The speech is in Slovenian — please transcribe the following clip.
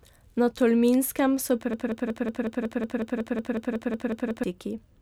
Na Tolminskem so keltiki.